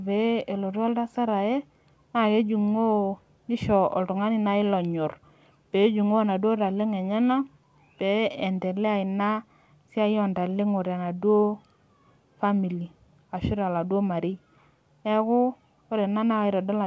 pee elotu oltasat aaye naake ejung'oo nisho oltung'ani nai lonyor peejung'oo naduo taleng'o enyenak peeentelea ina siai oo ntaleng'o tenaduo family ashu toloduo marei. Neeku ore ena naitadol